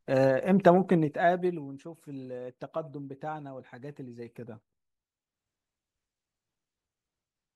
آه، امتى ممكن نتقابل ونشوف ال- التقدم بتاعنا والحاجات اللي زي كده